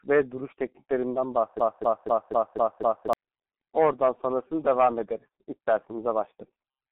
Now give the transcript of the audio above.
ve duruş tekniklerinden bahsedeceğim. Oradan sonrasını devam ederiz. İlk dersimize başlarız.